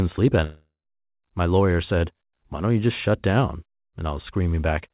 sleep at My lawyer said, Why don't you just shut down? And I was screaming back,